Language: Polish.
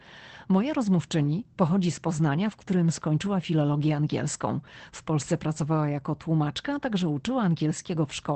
Moja rozmówczyni pochodzi z Poznania, w którym skończyła filologię angielską. W Polsce pracowała jako tłumaczka, a także uczyła angielskiego w szkołach